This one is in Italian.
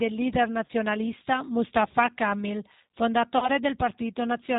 del leader nazionalista Mustafa Kamil, fondatore del Partito